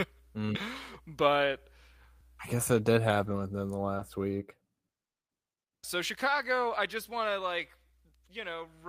mm. But I guess that did happen within the last week. So Chicago, I just want to like you know,